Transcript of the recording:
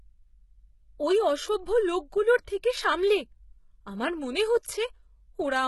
ওই অসভ্য লোকগুলোর থেকে সামলে! আমার মনে হচ্ছে ওরা